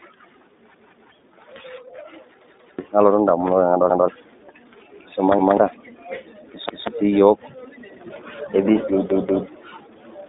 sukuul nalotu indamunot tenadol ena . kisuma nkera, kisuma siiyiok ,abcd